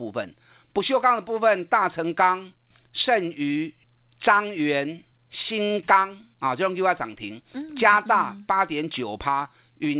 分，不锈钢的部分大成钢、剩余、张源、新钢。啊，就用 QY 涨停，加大八点九趴，永